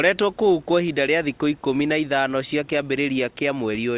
Ngoretwo kũ kwa ihinda rĩa thikũ ikũmi na ithano cia kĩambĩrĩria kĩa mweri